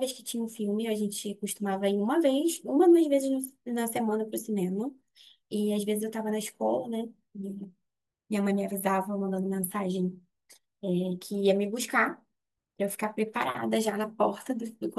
vez que tinha um filme, a gente costumava ir uma vez, uma, duas vezes no- na semana pro cinema. E às vezes eu tava na escola, né? E minha mãe me avisava, mandando mensagem, é, que ia me buscar. pra Eu ficar preparada já na porta do do